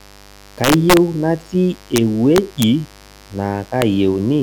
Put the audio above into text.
Kayieu natii ewuaji naa kayieuni